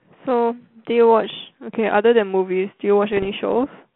so do you watch okay other than movies do you watch any shows